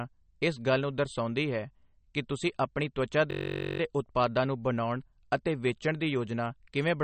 ਇਸ ਗੱਲ ਨੂੰ ਦਰਸਾਉਂਦੀ ਹੈ, ਕਿ ਤੁਸੀਂ ਆਪਣੀ ਤਵਚਾ ਦੇ ਉਤਪਾਦਾਂ ਨੂੰ ਬਣਾਉਣ ਅਤੇ ਵੇਚਣ ਦੀ ਯੋਜਨਾ ਕਿਵੇਂ